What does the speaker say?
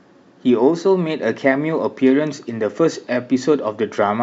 he also made a cameo appearance in the first episode of the drama